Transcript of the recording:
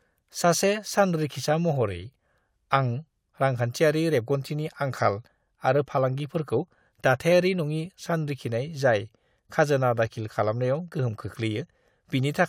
सासे सानरिखिसा महरै, आं रांखान्थियारि रेबगान्थिनि आंखाल आरो फालांगिफोरजों दाथायारि नङि सानरिखिनाय जाय खाजोना दाखिल खालामनायाव गोहोम खोख्लैयो, बिनि